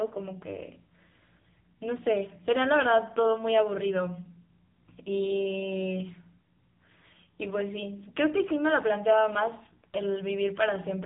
como que, no sé, sería la verdad todo muy aburrido. Y Y pues sí, creo que sí me lo planteaba más el vivir para siempre